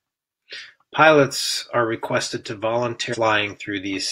Pilots are requested to voluntarily flying through these